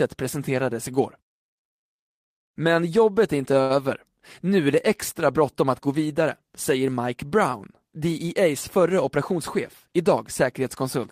presenterades igår. Men jobbet är inte över. Nu är det extra bråttom att gå vidare, säger Mike Brown, DEAs förre operationschef, idag säkerhetskonsult.